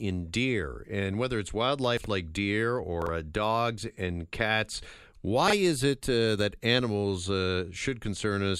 in deer. And whether it's wildlife like deer or uh, dogs and cats, why is it uh, that animals uh, should concern us